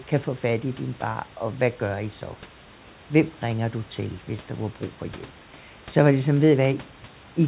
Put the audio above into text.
kan få fat i din far, og hvad gør I så? Hvem ringer du til, hvis der var brug for hjælp? Så var det som, ligesom, ved hvad, I